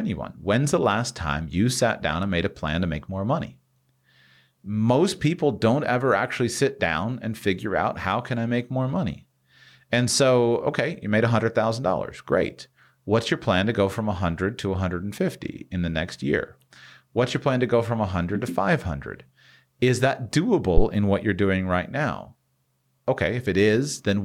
anyone. When's the last time you sat down and made a plan to make more money? most people don't ever actually sit down and figure out how can I make more money. And so, okay, you made $100,000. Great. What's your plan to go from 100 to 150 in the next year? What's your plan to go from 100 to 500? Is that doable in what you're doing right now? Okay, if it is, then